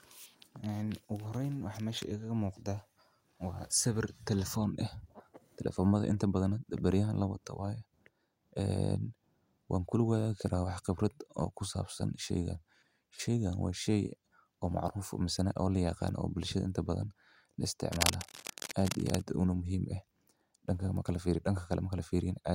een, ugu horeyn waxa meshan Igaga muuqda? Waa sabir telefoon ah. Telefoonada inta badana beryahan labo tababayo. Ayaan waan ku wada kela wax kabrad oo ku saabsan sheygaan. Sheygaan waa shey oo macruf, ama sannado oo liyaqaan oo bulshada inta badan la isticmaala. Caadi aad uuna muhiim ah. Dhanka kale ma kalifiirey dhanka kale ma kalifiiriin